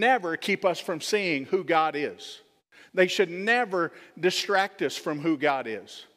never keep us from seeing who God is. They should never distract us from who God is.